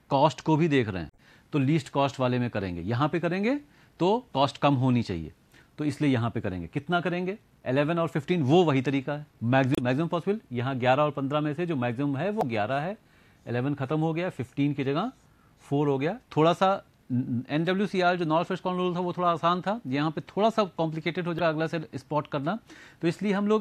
cost को भी देख रहे हैं तो लीस्ट कॉस्ट वाले में करेंगे यहाँ पे करेंगे तो कॉस्ट कम होनी चाहिए तो इसलिए यहाँ पे करेंगे कितना करेंगे 11 और 15 वो वही तरीका है मैगजिम मैगजिम पॉसिबल यहाँ ग्यारह और पंद्रह में से जो मैगजिम है ग्यारह है एलेवन ख़त्म हो गया फ़िफ्टीन की जगह फोर हो गया थोड़ा सा एन डब्ल्यू सी आर जो नॉर्थ वेस्ट कॉर्नर रूल था वो थोड़ा आसान था यहाँ पे थोड़ा सा कॉम्प्लिकेटेड हो जाएगा अगला सेल स्पॉट करना तो इसलिए हम लोग